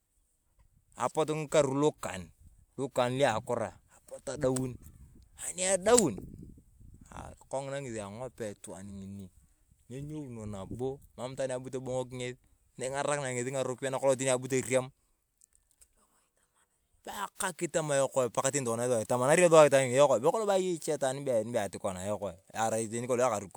apot ngikaru lukan lukan luakura apotu tadaun. Anyidaun kongina ngesi ang’opiea itwaa gini. Nyenyeuno nabo mam itwaan abu tobong’ok ngesi ningarakin ngesi ngaropiaye nakolong abu toriam be kak tama ekoe paka tani tokona etamanario su be kolong bo aye itwaa nibe ati kona ekoe erai kolong ekarikon